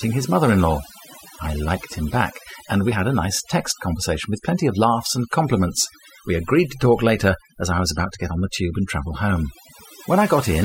his mother in law. I liked him back, and we had a nice text conversation with plenty of laughs and compliments. We agreed to talk later, as I was about to get on the tube and travel home. When I got in,